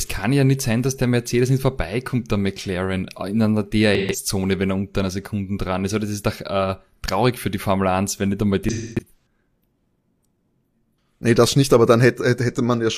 kann ja nicht sein, dass der Mercedes nicht vorbeikommt, der McLaren, in einer DRS-Zone, wenn er unter einer Sekunde dran ist. Oder das ist doch äh, traurig für die Formel 1, wenn nicht einmal das geht. Nee, das nicht, aber dann hätte, hätte man ja